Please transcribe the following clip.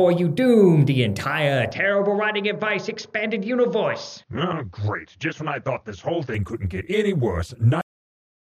you doom the entire terrible writing advice expanded universe. Oh, great. Just when I thought this whole thing couldn't get any worse, Knight